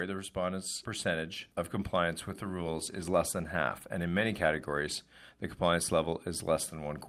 the respondents' percentage of compliance with the rules is less than half, and in many categories, the compliance level is less than one